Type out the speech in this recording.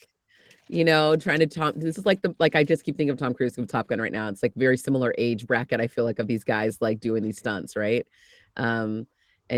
you know, trying to Tom. This is like the like I just keep thinking of Tom Cruise from Top Gun right now. It's like very similar age bracket. I feel like of these guys like doing these stunts, right? Um, and